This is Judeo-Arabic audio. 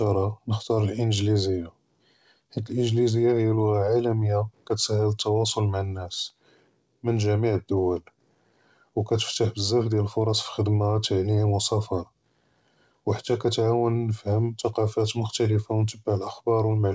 נכתאר אלאנגליזיה, בחית אלאנגליזיה היא לוג׳ה עאלמיה כתסהּל תואצל מע נאס מן ג׳מיע אלדואל, וכּתפתח בזאף דיאל אלפרץ פלאח׳דמא, תעלים וספארה, וחתה כתעאון נפהם ת׳קאפות מכתלפה ונתבע אלאכ׳באר ואלמע׳לומת